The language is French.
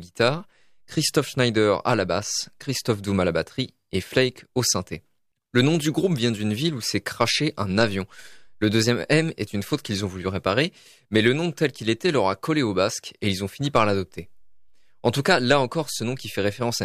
guitares, Christophe Schneider à la basse, Christophe Doom à la batterie et Flake au synthé. Le nom du groupe vient d'une ville où s'est craché un avion. Le deuxième M est une faute qu'ils ont voulu réparer, mais le nom tel qu'il était leur a collé au basque et ils ont fini par l'adopter. En tout cas, là encore, ce nom qui fait référence à